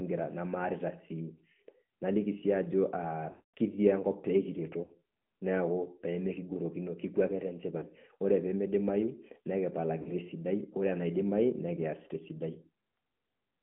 namaarita sii. Naliki sii ajo kitii enkop pee kireto, neeku peemikigorokino kipuo ake tenchipae, wore pee midimayu, nikipal ake tesidai. Wore enaidimai, nikias tesidai.